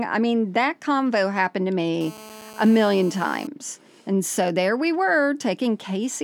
i mean that convo happened to me a million times and so there we were taking Casey